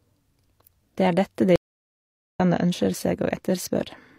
Det er dette dei nyutdanna ønskjer seg og etterspør.